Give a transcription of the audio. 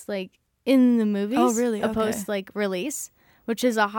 like in the movies. Oh, really? Okay. like release, which is a